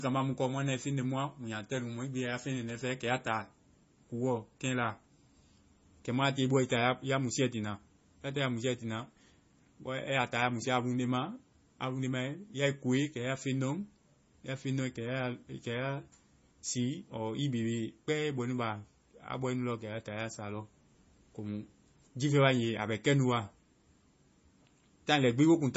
kambá mu kɔ, mua nae feŋ leŋ mua, mui a tɛ luŋ. Mɔɛ bi ɛ ya feŋ leŋ mɛ fɛ. Kɛ ya taa kuɔ, kɛŋla. Kɛmu a tiie i boɔ, i ta ya musiɛ tiina. Ya tae ya musiɛ tiina, i ya taa ya musiɛ a wuŋnde ma. A wuŋde mae, ya i koe, kɛ ya feŋ ndɔ. Ya frŋ ndɔ nde kɛ ya sii ɔɔ i bebe kpɛ i bɔɛnu ba. Ya bɔe nu kɛ ya ta ya sa lɔ. Komu jiifɛ wae nge a bɛ kɛnu wa. Taai lɛi gbi wo kuŋ